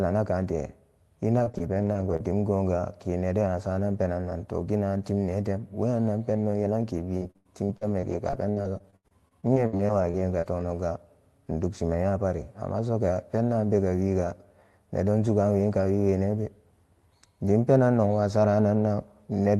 yelana kaante inake penan pbag dim goon gan ke neden a saranan penannan toh ginagan we yannan pendon yelannan nantim temme ke ka pendaanso nyeen nme wagigu toh nogga ndugshi me nyapari amma soga pendaan bega wiga nedon jugaan kawi ne be dim penan nok wasa ranan